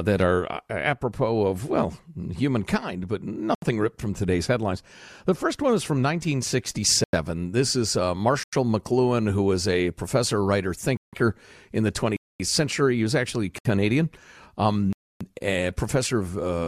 that are uh, apropos of, well, humankind, but nothing ripped from today's headlines. The first one is from 1967. This is uh, Marshall McLuhan, who was a professor, writer, thinker in the 20th century. He was actually Canadian, um, professor of uh,